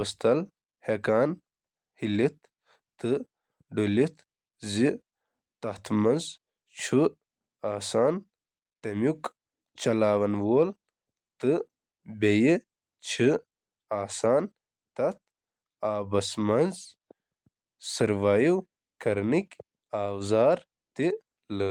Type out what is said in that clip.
ثقل کہِ مخالف طرفہٕ کٲم کران، یوس جہاز بۄن کُن کٔڑِتھ۔ اکھ باقٲعدٕ ناو ہیٚکہِ نہٕ پنٕنۍ پُرجوش کنٹرول یا تبدیل کٔرِتھ، مگر اکھ آبدوز ہیٚکہِ کٔرِتھ۔ امہٕ سۭتۍ چُھ آبدوز آبس تل غوطہ لگاونک یا سطحس پیٹھ ینک اجازت